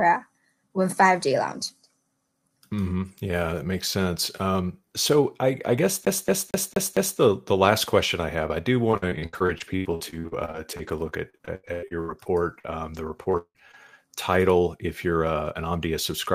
Korea when 5G launched. Mm-hmm. Yeah, that makes sense. Um, so I, I, guess the the last question I have, I do want to encourage people to uh, take a look at, at, your report. Um, the report title, if you're a uh, an Omdia